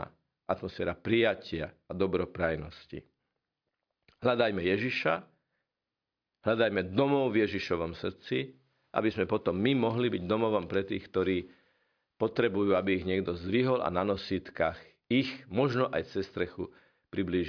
atmosféra prijatia a dobroprajnosti. Hľadajme Ježiša, Hľadajme domov v Ježišovom srdci, aby sme potom my mohli byť domovom pre tých, ktorí potrebujú, aby ich niekto zvyhol a na nosítkach ich, možno aj cez strechu, priblížil